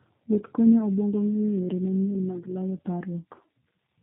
Wuoth konyo obwongo ng'eyo yore manyien mag loyo parruok.